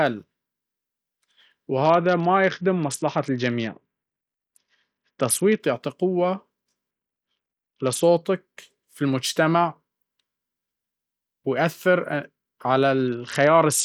أقل، وهذا ما يخدم مصلحة الجميع. التصويت يعطي قوة لصوتك ويأثر في المجتمع ويأثر في القرار